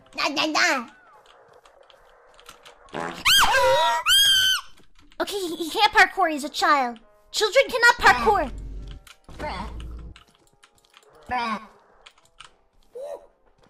Nah, nah, nah. Okay, he, he can't parkour. He's a child. Children cannot parkour. Bruh. Bruh.